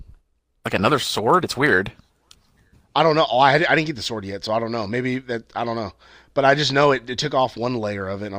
like another sword. It's weird. I don't know. Oh, I, I didn't get the sword yet, so I don't know. Maybe that I don't know, but I just know it, it took off one layer of it, and I